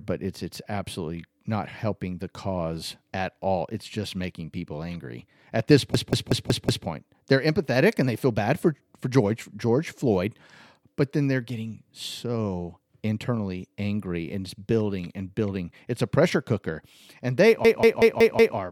But it's it's absolutely not helping the cause at all. It's just making people angry at this point. They're empathetic and they feel bad for for George George Floyd, but then they're getting so internally angry and it's building and building. It's a pressure cooker, and they are